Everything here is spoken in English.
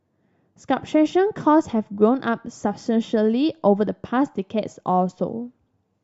cost have gone up substantially over the past decades or so